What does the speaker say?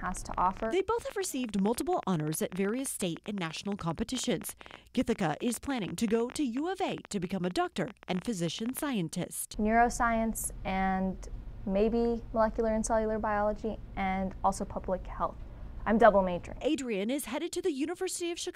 has to offer. They both have received multiple honors at various state and national competitions. Githika is planning to go to U of A to become a doctor and physician scientist. Neuroscience and maybe molecular and cellular biology and also public health. I'm double majoring. Adrian is headed to the University of